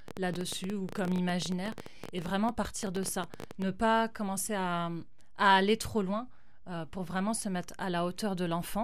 là-dessus ou comme imaginaire Et vraiment partir de ça. Ne pas commencer à aller trop loin pour vraiment se mettre à la hauteur de l'enfant